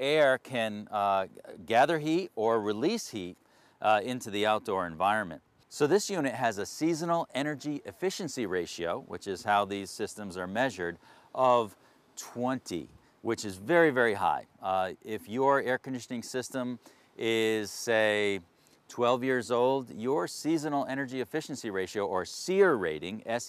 air can uh, gather heat or release heat uh, into the outdoor environment. So this unit has a seasonal energy efficiency ratio, which is how these systems are measured, of 20, which is very, very high. Uh, if your air conditioning system is, say, 12 years old, your seasonal energy efficiency ratio, or SEER rating,